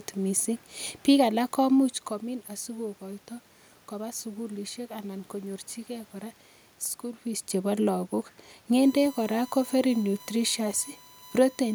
missing. Bikab alak komuch komin asikokoito koba sukulisiek anan konyorchigei kora school fees chebo look. Ngendek kora ko very nutritious ,protein